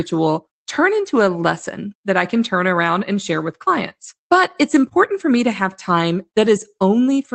ritual turn into a lesson that I can turn around and share with clients. But it's important for me to have time that is only for